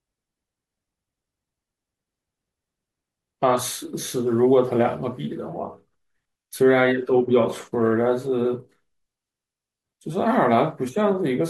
啊，是是，如果他两个比的话，虽然也都比较村儿，但是就是爱尔兰不像是一个